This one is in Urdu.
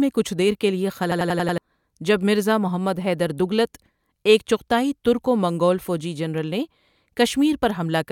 میں کچھ دیر کے لیے خلل جب مرزا محمد حیدر دگلت، ایک چغتائی ترکو منگول فوجی جنرل نے کشمیر پر حملہ